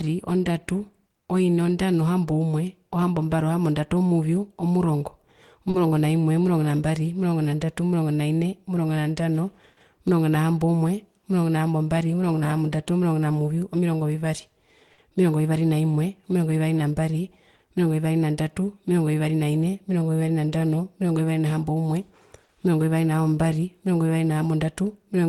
ondatu, oine, ondano. Ohamboumwe. Ohambombari, ohambondatu. Omuvyu. Omurongo, omurongo na imwe, omurongo na mbari. Omurongo na ndatu, omurongo na ine, omurongo na ndano, omurongo na hamboumwe, omurongo na hambombari, omurongo na hambondatu, omurongo na muvyu, omirongo vivari, omirongo vivari na imwe, omirongo vivari nambari, omirongo vivari na ndatu, omirongo vivari na ine, omirongo vivari na ndano, omirongo vivari na hamboumwe, omirongo vivari na hambombari, omirongo vivari na hambondatu, omirongo